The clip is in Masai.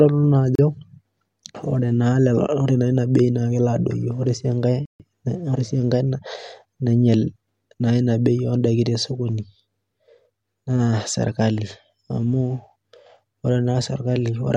kitodolu naajo, ore naa lelo ore naa ina bei naa kelo adoyio. Ore si enkae, ore si enkae nainyel ina bei odaiki tesokoni, naa serkali. Amu, ore naa serkali ore